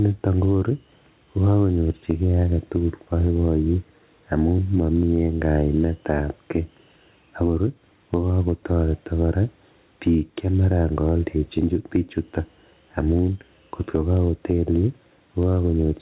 koniton kokor kokokonyorjigee aketugul boiboyet amun momi en kaimetab kee akor kokotoretok bik chemaran kooldechin bichuto amun kot kogo hoteli kogogonyorjigee